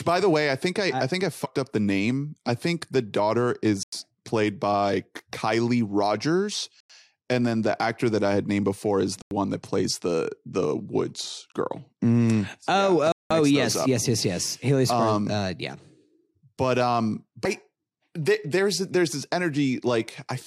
by the way, I think I, I, I think I fucked up the name. I think the daughter is played by Kylie Rogers. And then the actor that I had named before is the one that plays the the Woods girl. Mm. So, oh, oh, oh, yes, yes, yes, yes. Haley's Spark, um, uh, yeah but um but I there's there's this energy like I